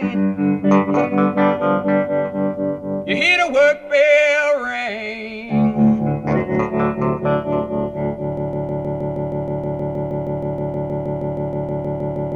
you hear the work bell ring,